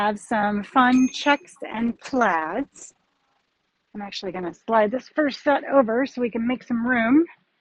some fun checks and plaids. I'm actually going to slide this first set over so we can make some room.